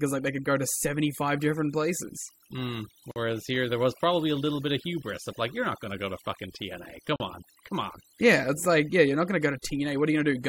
because like they could go to seventy five different places. Mm, whereas here, there was probably a little bit of hubris of like, you're not gonna go to fucking TNA. Come on, come on. Yeah, it's like, yeah, you're not gonna go to TNA. What are you gonna do? Gonna